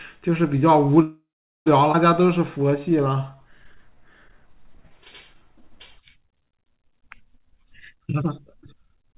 就是比较无聊家都是佛系了。